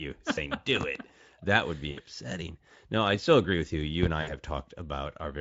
you saying, do it. That would be upsetting. No, I still agree with you. You and I have talked about our